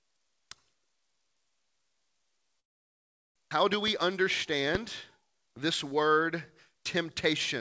how do we understand this word temptation?